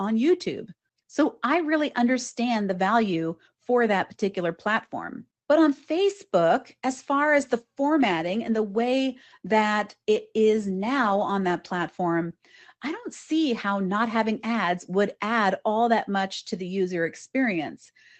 on YouTube. So I really understand the value for that particular platform. But on Facebook, as far as the formatting and the way that it is now on that platform, I don't see how not having ads would add all that much to the user experience.